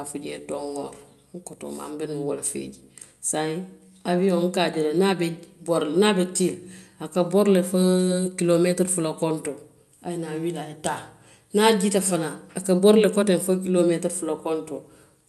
a fo dooŋoor n kotoomaa n tarata wo le feejee saayiŋ awiyoŋo niŋ a be bori la niŋ a be tii la, a ka bori la fo kiloo meetari fula kontoo, a ye naa wuli a ye taa, niŋ a jiita fanaŋ a ka bori le koteŋ fo killoo meetari fula kontoo